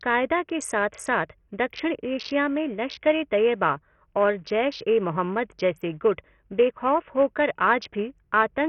कायदा के साथ साथ दक्षिण एशिया में लश्कर ए तैयबा और जैश ए मोहम्मद जैसे गुट बेखौफ़़ होकर आज भी आतंक